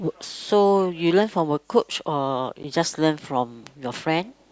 so you learn from a coach or you just learn from your friend